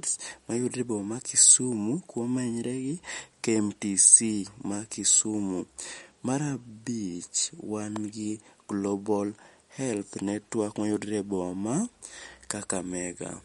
mayudore e boma ma kisumu komenyre gi KMTC ma Kisumu. Mar abich wan gi Global Health network mayudore e boma ma Kakamega